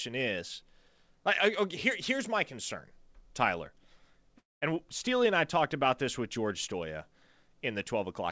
is, like, here, here's my concern, Tyler. And Steely and I talked about this with George Stoia in the 12 o'clock